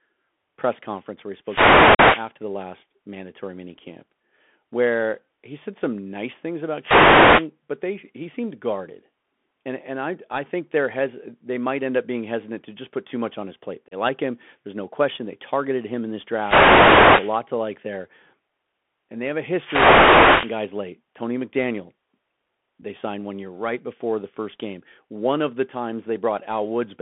press conference where he spoke to the media after the last mandatory mini camp where he said some nice things about Cameron Young, but they he seemed guarded and and I I think they has they might end up being hesitant to just put too much on his plate. They like him. There's no question. They targeted him in this draft. There's a lot to like there, and they have a history of going out and getting guys late. Tony McDaniel, they signed one year right before the first game. One of the times they brought Al Woods